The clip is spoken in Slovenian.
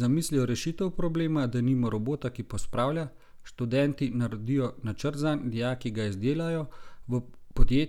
zamislijo rešitev problema, denimo robota, ki pospravlja, študenti naredijo načrt zanj, dijaki ga izdelajo, v podjetju